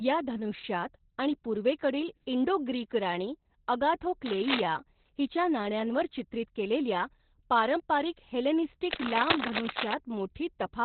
या धनुष्यात आणि पूर्वेकडील इंडो ग्रीक राणी अगाथोक्लेइया हिच्या नाण्यांवर चित्रित केलेल्या पारंपारिक हेलेनिस्टिक लांब धनुष्यात मोठी तफावत